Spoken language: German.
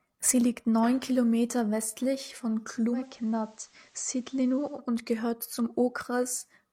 Sie liegt neun Kilometer westlich von Chlumec nad Cidlinou und gehört zum Okres